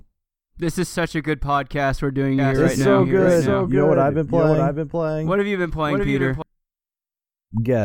This is such a good podcast we're doing here right now. It's so good. You know what I've been playing? What have you been playing, Peter?